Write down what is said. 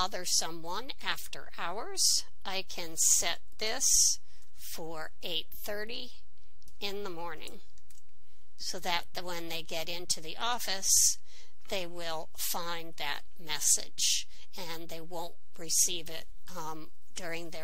someone after hours, I can set this for 8.30 in the morning so that when they get into the office, they will find that message and they won't receive it um, during their